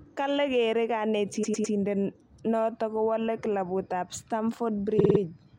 Kale gere kanetindet noto kowale klabuit ab Stamford Bridge